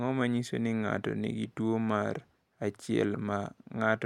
ma nyiso ni ng’ato nigi tuwo mar 1 ma ng’ato